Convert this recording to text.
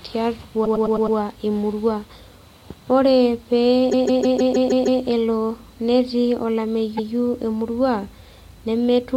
tiatua emurua ore pee elo netii olameyu emurua nemeturisho